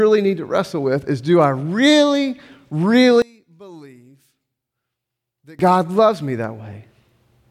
really need to wrestle with is do I really, really believe that God loves me that way?